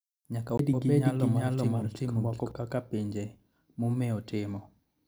Nyaka gi nyalo mar timo gik moko kaka pinje momewo timo.